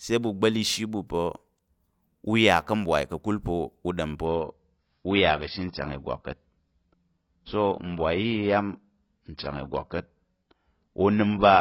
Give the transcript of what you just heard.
sai ɓu gba̱l ishi ɓu pa̱ u yà ká̱ mbwai ka̱kul pa̱ u ɗom pa̱ u yà ka̱ ashe nchang ìgwak ka̱t, so mbwai iya i yap nchang ìgwak ka̱t. Onəm va